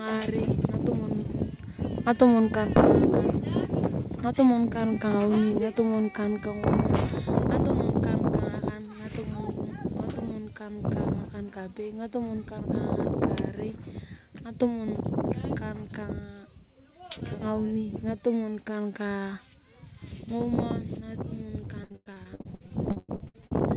Ngatumun kan kangomwon. Ngatumun kan kangikan. Ngatumun kan kaapei. Ngatumun kan kangakan kaarei.